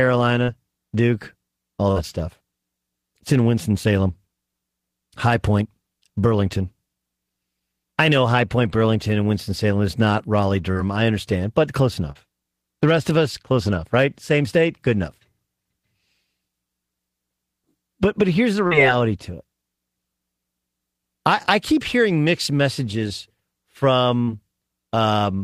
Carolina, Duke, all that stuff. It's in Winston Salem, High Point, Burlington. I know High Point, Burlington, and Winston Salem is not Raleigh, Durham. I understand, but close enough. The rest of us, close enough, right? Same state, good enough. But but here's the reality to it. I, I keep hearing mixed messages from um,